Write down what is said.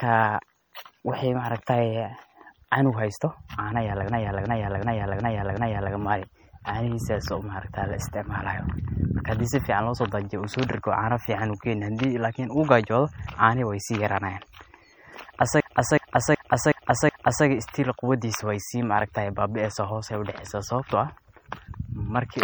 wixi cunug haysto, caana ayaa laga maali, caanihiisa ayaa la isticmaali, marka sifican hadii loosoo daajiyo oo uu soo dargo caana fican ayuu keeni, hadii oo lakin uu gaajodo, caanihi waay sii yaranayaan, asagana quwadiisa hoos ayeey usii daceysa Sababta oo ah marki